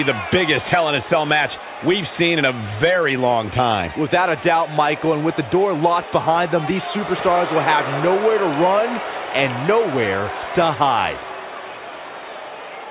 the biggest Hell in a Cell match we've seen in a very long time. Without a doubt, Michael, and with the door locked behind them, these superstars will have nowhere to run and nowhere to hide.